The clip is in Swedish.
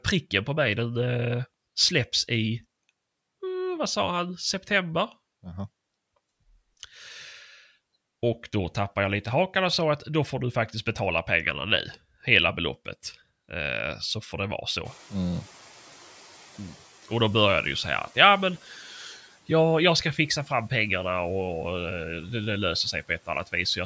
pricken på mig den eh, släpps i, mm, vad sa han, september? Aha. Och då tappade jag lite hakan och sa att då får du faktiskt betala pengarna nu. Hela beloppet. Eh, så får det vara så. Mm. mm. Och då började det ju så här att ja men ja, jag ska fixa fram pengarna och, det, det, löser sig på ett annat vis. Så jag